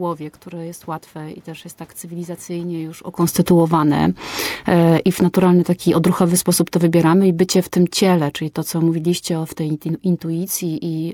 głowie, które jest łatwe i też jest tak cywilizacyjnie już ukonstytuowane e, i w naturalny taki odruchowy sposób to wybieramy i bycie w tym ciele, czyli to, co mówiliście o w tej intuicji i